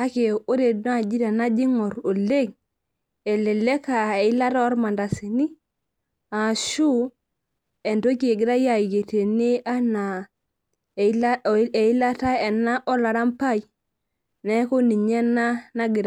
kake tanajiungur oleng eilata irmandasini arashu entoki egirai eyier tene naa eilata eba olairambai neaku ninye ena nagirai